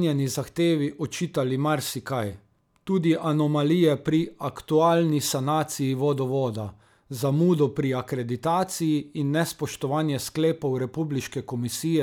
omenjeni zahtevi očitali marsikaj, tudi anomalije pri aktualni sanaciji vodovoda, zamudo pri akreditaciji in nespoštovanje sklepov republiške komisije